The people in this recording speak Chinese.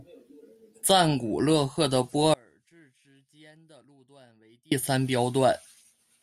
赞古勒赫的波三标段。